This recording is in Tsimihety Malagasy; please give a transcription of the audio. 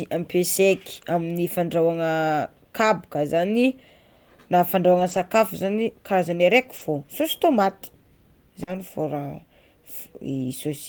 ampiasaiky amin'ny fandrahoana kabaka zany na fandrahoana sakafo zany karazany araiky fô saosy tômaty zany fôgna saosy